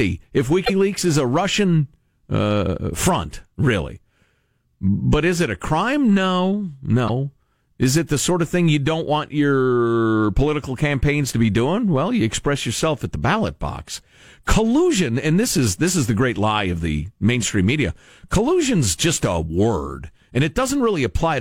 If WikiLeaks is a Russian uh, front, really, but is it a crime? No, no. Is it the sort of thing you don't want your political campaigns to be doing? Well, you express yourself at the ballot box. Collusion, and this is this is the great lie of the mainstream media. Collusion's just a word, and it doesn't really apply